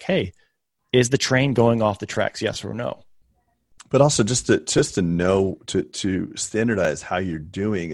hey is the train going off the tracks yes or no but also just to just to know to to standardize how you're doing